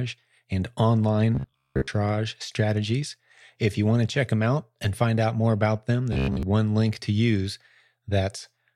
and online arbitrage strategies. If you want to check them out and find out more about them, there's only one link to use. That's